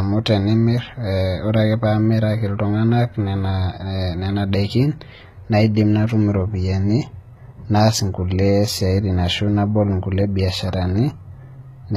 amu tenimir, ore ake pee amiraki iltunganak nena, daikin, naidim natum iropiyiani, naas inkulie siatin ashu nabol nkulie biasharani,